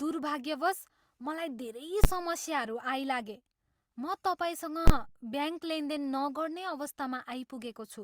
दुर्भाग्यवश मलाई धेरै समस्याहरू आइलागे म तपाईँसँग ब्याङ्क लेनदेन नगर्ने अवस्थामा आइपुगेको छु।